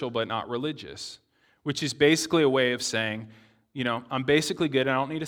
but not religious, which is basically a way of saying, you know, I'm basically good. I don't need a